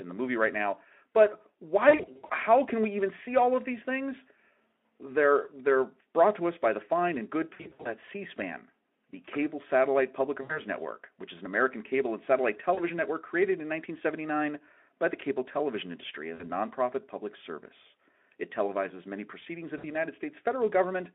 in the movie right now. But why? How can we even see all of these things? They're they're brought to us by the fine and good people at C-SPAN, the Cable Satellite Public Network, which is an American cable and satellite television network created in 1979 by the cable television industry as nonprofit public service. It televises many proceedings of United States federal government,